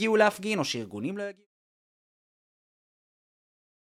יגיעו להפגין, או שארגונים לא יגיעו להפגין? הייטקיסטים אה, יגידו,